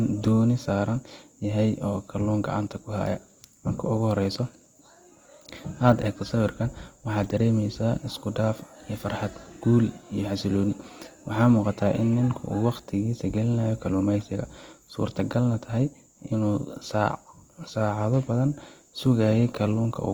dooni saaran yahay oo kalluun gacanta ku haya. Marka ugu horreysa ee aad eegto sawirka, waxaad dareemaysaa isku dhaf ah farxad, guul, iyo xasillooni. Waxaa muuqata in ninkani uu waqtigiisa geliyay kalluumeysiga suurtagalna tahay inuu saacado badan sugayay kalluunkan uu